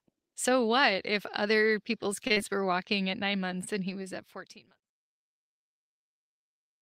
so what if other people's kids were walking at nine months and he was at 14 months? So, like, let's bring this back